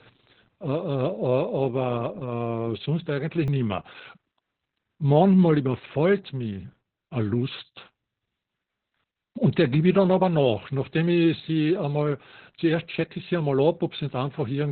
äh, äh, äh, aber äh, sonst eigentlich nimmer. Manchmal überfällt mich eine Lust und der gebe ich dann aber nach, nachdem ich sie einmal, zuerst checke ich sie einmal ab, ob es nicht einfach irgendwie